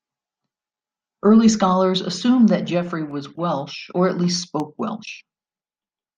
Earlier scholars assumed that Geoffrey was Welsh or at least spoke Welsh.